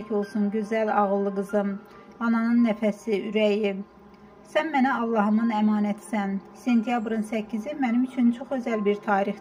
olsun gözəl ağıllı qızım, ananın nəfəsi, ürəyi. Sən mənə Allahımın əmanətsən. Sentyabrın 8-i mənim üçün çox özəl bir tarixdir.